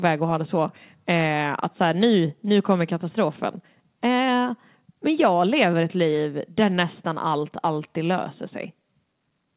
väg att ha det så. Eh, att så här, nu, nu kommer katastrofen. Eh, men jag lever ett liv där nästan allt alltid löser sig.